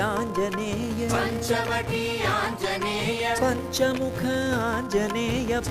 Anjaneya Panchavati Anjaneya पंचमुख Anjaneya